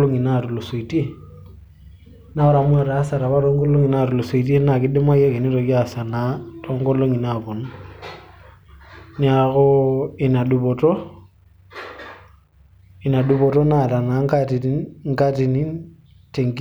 naatulusoitie naa ore amu etaasate apa toonkolong'i natulusoitie naa kidimayu ake nitoki ake aasa naa toonkolong'i naaponu niaku ina dupoto naata naa nkatinini